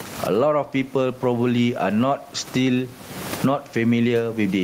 a lot of people probably are not still not familiar with